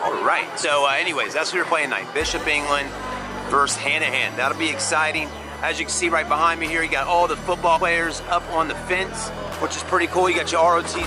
All right, so uh, anyways, that's who they're playing tonight. Bishop England versus Hanahan. That'll be exciting. As you can see right behind me here, you got all the football players up on the fence which is pretty cool. You got your ROTC